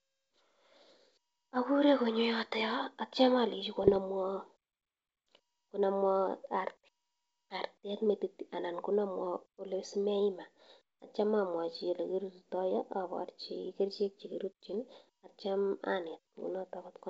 Akuree konyoo yotokyoo atya alechii konamwaa artet metit anan kolee sii meeima atya amwachii ole kiruritaii abarchii kerchek che kirutchin atya aneet kunotok kotkonam